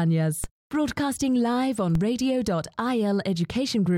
Aranas, broadcasting live on radio.ileducationgroup.org